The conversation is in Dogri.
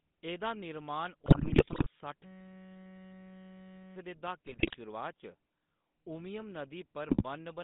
एह्‌‌‌दा निर्माण उन्नी सौ सट्ठ दे द्हाके दी शुरुआत च उमियम नदी पर बʼन्न